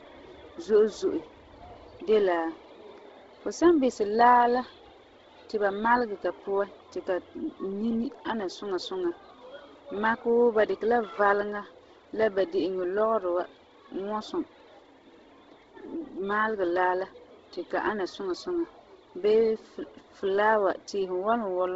zo'e zo'e de la, fu san bisɛ laa la ti ba malegɛ ka puan ti ka nini ana suŋa suŋa. Makɛ wuu ba dikɛ la valeŋa la ba de'eŋo lɔgerɔ wa ŋwɔsum maalegɛ laa la ti ka ana suŋa suŋa. Bii filaawa, tiisi ŋwulum ŋwɔlum